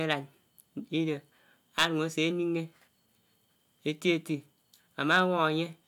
ádán ánuk ásè áninghé èti-èti, ámáwung ányè